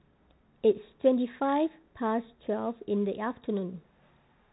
it's twenty five past twelve in the afternoon